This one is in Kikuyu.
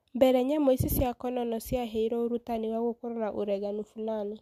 Mbere nyamu ici cia konono ciaheirwo urutani wa gũkorwo na ureganu fulani